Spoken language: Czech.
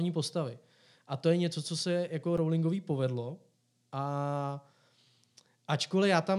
postavy. A to je něco, co se jako Rowlingový povedlo. A ačkoliv já tam,